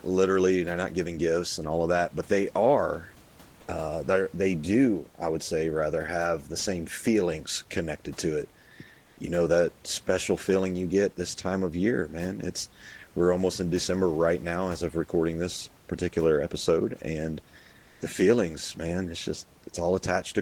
literally, they're not giving gifts and all of that, but they are. Uh, they do, I would say, rather have the same feelings connected to it. You know that special feeling you get this time of year, man. It's we're almost in December right now as of recording this particular episode, and the feelings, man, it's just it's all attached to